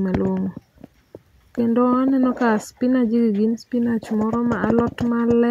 malong'o. Kendo aneno ka spinajgi gin spinach moro ma alot maler